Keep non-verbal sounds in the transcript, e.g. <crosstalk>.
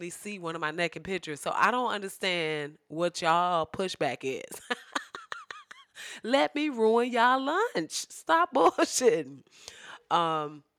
see one of my naked pictures. So I don't understand what y'all pushback is. <laughs> Let me ruin y'all lunch. Stop bullshitting. Um,